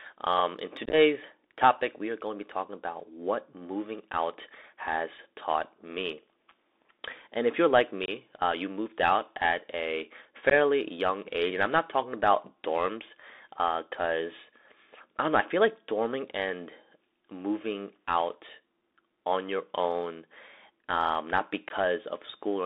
Um, in today's topic, we are going to be talking about what moving out has taught me. And if you're like me, uh, you moved out at a fairly young age. And I'm not talking about dorms, because uh, I don't know, I feel like dorming and moving out on your own, um, not because of school or